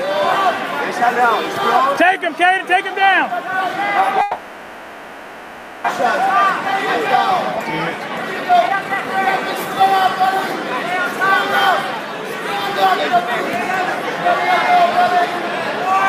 Take him, Kaden, take him down!